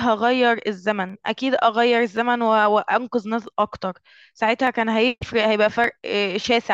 هغير الزمن اكيد اغير الزمن و- وانقذ ناس اكتر ساعتها كان هيفرق هيبقى فرق آه، شاسع